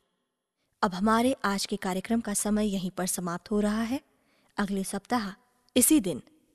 अब हमारे आज के कार्यक्रम का समय यहीं पर समाप्त हो रहा है अगले सप्ताह इसी दिन